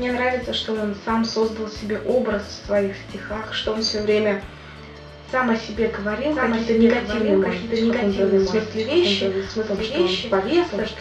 Мне нравится, что он сам создал себе образ в своих стихах, что он все время сам о себе говорил, какие-то негативные, может быть, в каком-то смысле вещи, о том, что он повеса,